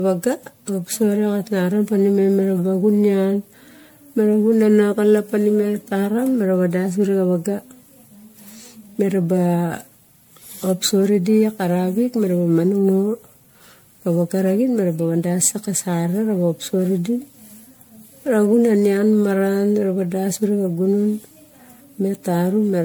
vaga, oposot iak a taram panimem mera ba xun nian, me ra xun ana xalop pa nimet taram. me ra vadas ure xa vaga, me ra ba oposot idi ara vik, mi ra a monong rao xa vaga raxin mi ra a van das iak ka sarere ravo oposot idi, era xun a nian maran era vadas ure xa garan, met tarum me